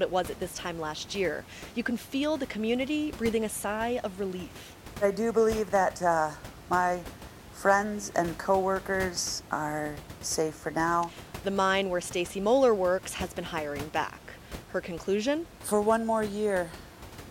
it was at this time last year, you can feel the community breathing a sigh of relief. I do believe that uh, my friends and coworkers are safe for now. The mine where Stacy Moeller works has been hiring back. Her conclusion? For one more year,